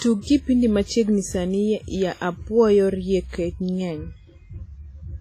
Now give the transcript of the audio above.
tug kipindi ma chiegni sani ya apuoyo rieke ngeny